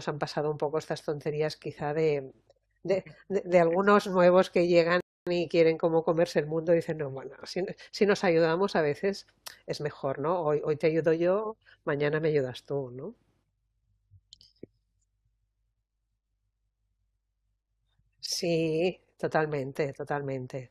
nos han pasado un poco estas tonterías quizá de, de, de- de algunos nuevos que llegan y quieren como comerse el mundo y dicen, no, bueno, si, si nos ayudamos a veces es mejor, ¿no? Hoy, hoy te ayudo yo, mañana me ayudas tú, ¿no? Sí, totalmente, totalmente.